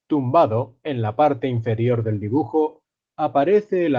Tumbado, en la parte inferior del dibujo, aparece el